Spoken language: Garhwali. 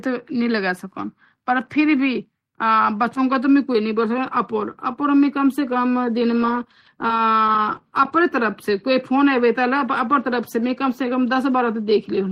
नई लगे सकदु पर फिर भी तुमता तोह में बोल नई सकदु पर ापुर में तोह जन दिन माँ ापुरी तरफ से क्वे फ़ोन हे वे जालु अपु तरफ में काम से काम दस बारा बार तोह देख